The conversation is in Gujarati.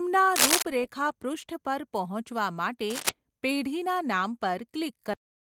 તેમના રૂપરેખા પૃષ્ઠ પર પહોંચવા માટે પેઢીના નામ પર ક્લિક